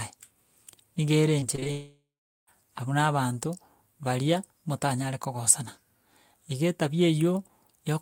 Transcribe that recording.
niga ere enchera abwo na abanto baria motanyare kogosana. Iga etabia eywo, ya